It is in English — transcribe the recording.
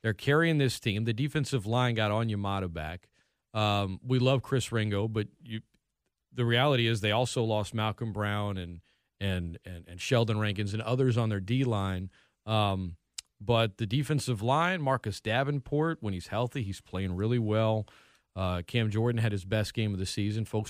They're carrying this team. The defensive line got Onyemata back. Um, we love Chris Ringo, but you, the reality is they also lost Malcom Brown and and and, and Sheldon Rankins and others on their D line. Um, but the defensive line, Marcus Davenport, when he's healthy, he's playing really well. Uh, Cam Jordan had his best game of the season. Folks